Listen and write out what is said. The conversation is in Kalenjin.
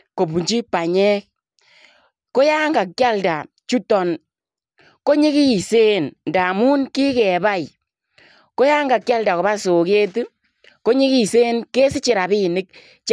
kobunjii panyeek koyaan ka kiyaldai chutoon ko nyigiseen ndamuun kikebai koyaan ka kiyaldai kobaa sokeet ii konyigiseen kesichei rapiniik che